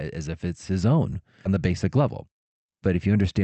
as if it's his own. on the basic level. But if you understand